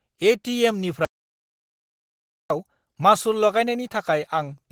ए.टि.एम.निफ्राय सायाव मासुल लागायनायनि थाखाय आं